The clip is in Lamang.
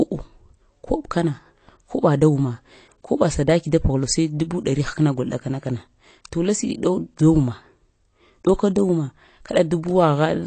koɓo, koɓ kana koɓa da umma, koɓa sadaki təgwdo sai dubu ɗari həkna gol ɗakana kana, to lasiɗi ɗogh dzoŋa, ɗowka da umma kaɗa